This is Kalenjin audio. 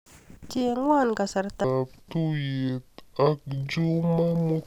Cheng'wa kasartap tuiyet ak Juma